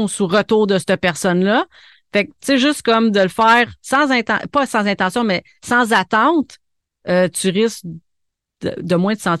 ou retour de cette personne-là. Fait que, tu sais, juste comme de le faire sans pas sans intention, mais sans attente, euh, tu risques de, moins te sentir